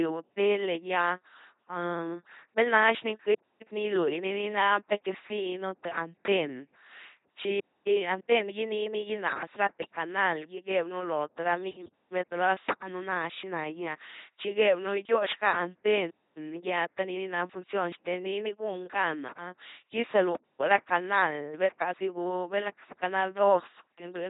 tele gy’ah, vel nax ni queity ni giluini ni nap nú que zinu th anten, tchi anten gy ni nii ni ginaz rathe canal gebnu lo th ra miny valna lo th ra zanu ná xina gy’a thci gebynu gyo xga anten gi the nii ni na función xthen ni nii ni gun gan gizalui ra canal vel rckasu gigwiw, velna za canal dos rh